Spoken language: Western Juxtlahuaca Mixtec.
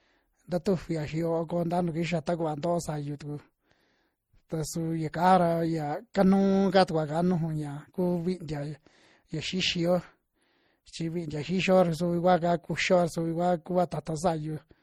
ntatufia xio a ko nta nuu kixa takuva ntoo sayu tuku, ta su yaka ra ya kanuu katukua'ka nuju ya kuu vintia xixiyo chi vintia xixiyo ra suvi kua'ka kuxioa suvi kua kua ta'ta sayu,